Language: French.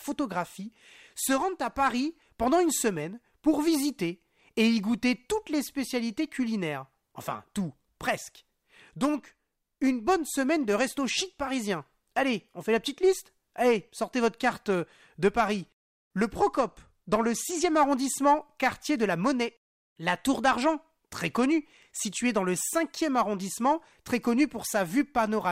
photographie, se rendent à Paris pendant une semaine pour visiter et y goûter toutes les spécialités culinaires. Enfin, tout, presque. Donc, une bonne semaine de resto chic parisien. Allez, on fait la petite liste Allez, sortez votre carte euh, de Paris. Le Procope, dans le 6e arrondissement, quartier de la Monnaie. La Tour d'Argent, très connue, située dans le 5e arrondissement, très connue pour sa vue panoramique